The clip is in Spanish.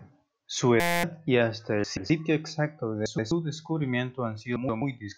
Su edad y hasta el sitio exacto de su descubrimiento han sido muy